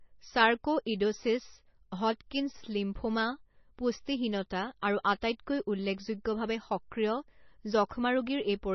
sarcoidosis, Hodgkin's lymphoma, পুষ্টিহীনতা আৰু আটাইতকৈ উল্লেখযোগ্যভাৱে সক্ৰিয় যক্ষ্মা ৰোগীৰ এই